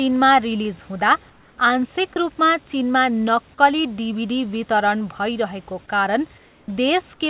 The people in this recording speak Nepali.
चिनमा रिलिज हुँदा, आंशिक रूपमा चिनमा नक्कली डिभिडी वितरण भइरहेको कारण देश